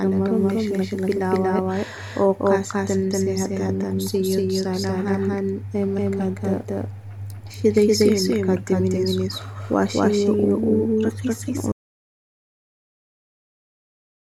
laga maro mesha laga bilaawayo oo qaasatan hadan kusiiyo tusala ahaan markad shideyso iyo markad deemineyso waa sheeyga ogu raqis San oo